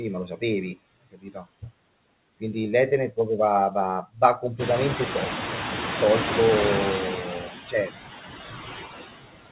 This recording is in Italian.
Sì, ma lo sapevi, capito? Quindi l'Ethernet proprio va, va va completamente tolto, tolto, cioè...